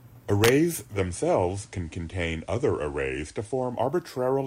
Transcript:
Arrays themselves can contain other arrays to form arbitrarily